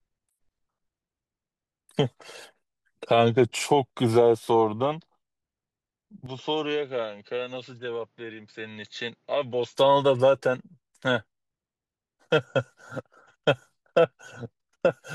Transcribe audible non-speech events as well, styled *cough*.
*laughs* Kanka çok güzel sordun. Bu soruya kanka nasıl cevap vereyim senin için? Abi Bostanlı'da zaten Heh. *laughs*